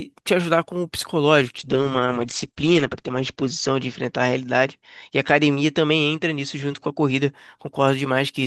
e te ajudar com o psicológico, te dando uma, uma disciplina para ter mais disposição de enfrentar a realidade. E a academia também entra nisso junto com a corrida. Concordo demais que